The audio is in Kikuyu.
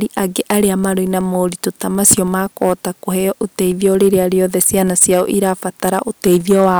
angĩ marĩ na moritũ ta macio na makahota kũheo ũteithio rĩrĩa rĩothe ciana ciao irabatara ũteithio wa